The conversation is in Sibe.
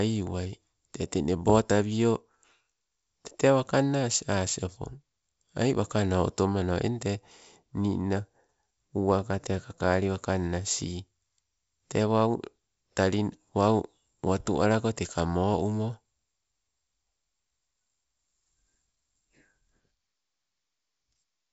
tai uwai, te te nebotawio, tete wakanna as as opong ai wakano otomano eng tee ninna uwaka te kakalina sii te wau tali wau watu alako teka mo umo.